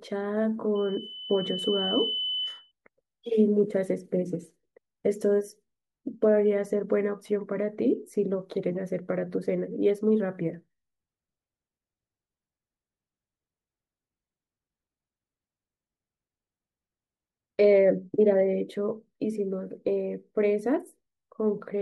desmechada con pollo sudado y muchas especies. Esto es- podría ser buena opción para ti si lo quieres hacer para tu cena y es muy rápida. Eh, mira, de hecho, hicimos eh, fresas con